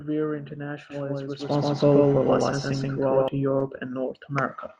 GoodWeave International is responsible for licensing throughout Europe and North America.